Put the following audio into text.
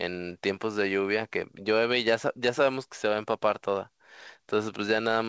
en tiempos de lluvia que llueve y ya, sa- ya sabemos que se va a empapar toda. Entonces, pues ya nada